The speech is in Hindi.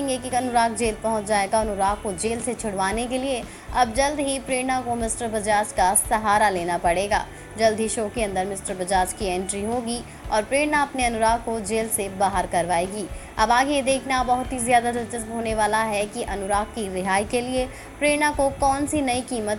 कि अनुराग जेल पहुँच जाएगा अनुराग को जेल से छुड़वाने के लिए अब जल्द ही प्रेरणा को मिस्टर बजाज का सहारा लेना पड़ेगा जल्द ही शो के अंदर मिस्टर बजाज की एंट्री होगी और प्रेरणा अपने अनुराग को जेल से बाहर करवाएगी अब आगे देखना बहुत ही ज़्यादा दिलचस्प होने वाला है कि अनुराग की रिहाई के लिए प्रेरणा को कौन सी नई कीमत